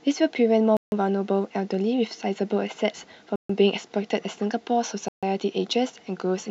this will prevent more vulnerable elderly with sizeable assets from being exploited as Singapore society ages and grows